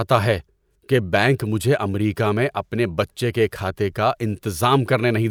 آتا ہے کہ بینک مجھے امریکہ میں اپنے بچے کے کھاتے کا انتظام کرنے نہیں